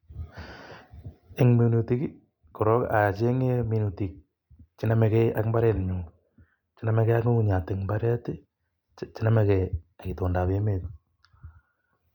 Eng minutik koran acheng'ei minutik che nomegei ak imbaret